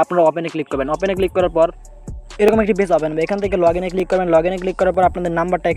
আপনারা ওপেনে ক্লিক করবেন ওপেনে ক্লিক করার পর এরকম একটি পেজ পাবেন এখান থেকে লগ ইনে ক্লিক করবেন লগ ইনে ক্লিক করার পর আপনাদের নাম্বারটা